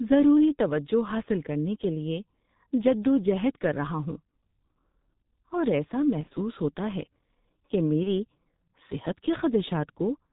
ضروری توجہ حاصل کرنے کے لیے جدوجہد کر رہا ہوں، اور ایسا محسوس ہوتا ہے کہ میری صحت کے خدشات کو